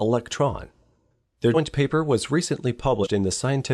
electron, their joint paper was recently published in the scientific